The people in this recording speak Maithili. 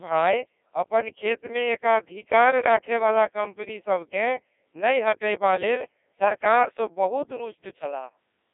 भाय अपन खेतमे एकाधिकार राखयवला कम्पनीसभ केँ नहि हटयबालेल सरकारसँ बहुत रुष्ट छलाह।